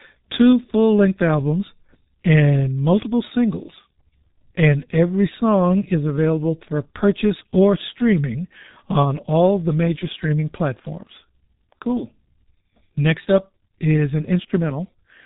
two full-length albums, and multiple singles. And every song is available for purchase or streaming on all the major streaming platforms. Cool. Next up is an instrumental,